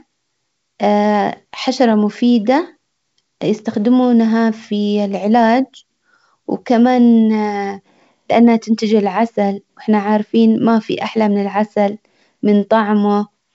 حشرة مفيدة يستخدمونها في العلاج وكمان لانها تنتج العسل واحنا عارفين ما في احلى من العسل من طعمه